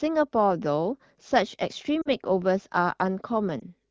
Singapore though such extreme makeovers are uncommon